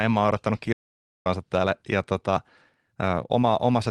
Emma on odottanut kiltisti vuoroansa täällä ja tota, oma, omassa